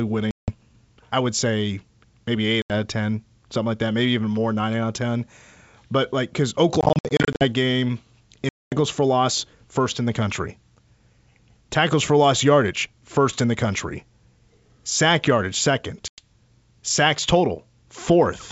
winning. I would say maybe eight out of ten, something like that, maybe even more, nine out of ten. But like because Oklahoma entered that game in tackles for loss, first in the country. Tackles for loss yardage, first in the country. Sack yardage, second. Sacks total, fourth